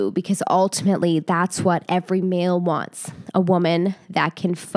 because ultimately that's what every male wants a woman that can